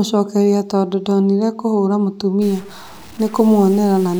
Ndĩanamũcokeria tondu ndonire kũbũra mũtumia ni kũmwonera na